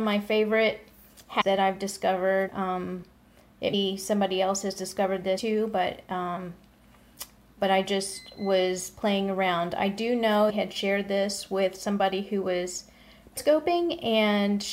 my favorite that I've discovered. Um, it be somebody else has discovered this too, but um, but I just was playing around. I do know had shared this with somebody who was periscoping and